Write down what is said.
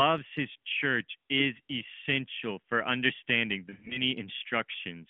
loves his church is essential for understanding the many instructions